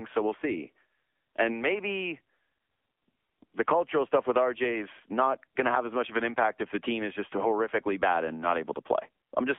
so we'll see. And maybe the cultural stuff with RJ is not going to have as much of an impact if the team is just horrifically bad and not able to play. I'm just